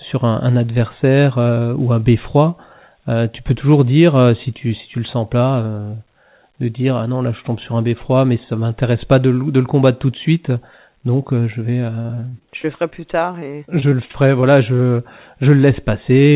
sur un, adversaire euh, ou un beffroi, euh, tu peux toujours dire, euh, si, tu, si tu le sens pas, de dire Ah non, là je tombe sur un beffroi, mais ça m'intéresse pas de, le combattre tout de suite. Donc je vais. Je le ferai plus tard et. Je le ferai, voilà, je, le laisse passer,